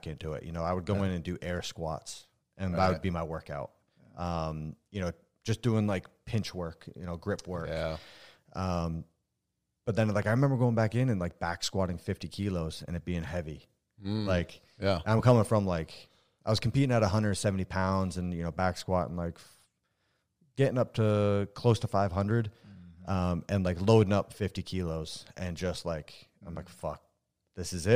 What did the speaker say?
into it. You know, I would go in and do air squats, and right. that would be my workout. Um, you know, just doing like pinch work, you know, grip work. Yeah. Um, but then like I remember going back in and like back squatting 50 kilos and it being heavy. Mm, like, yeah, I'm coming from like I was competing at 170 pounds and you know back squatting like getting up to close to 500, mm-hmm. um, and like loading up 50 kilos and just like I'm like fuck, this is